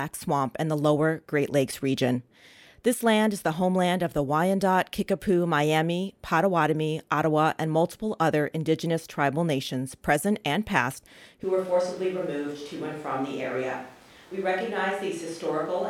Black Swamp and the lower Great Lakes region. This land is the homeland of the Wyandot, Kickapoo, Miami, Potawatomi, Ottawa, and multiple other indigenous tribal nations, present and past, who were forcibly removed to and from the area. We recognize these historical